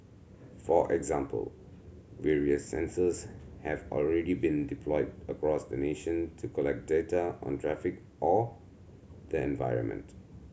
for example various sensors have already been deployed across the nation to collect data on traffic or the environment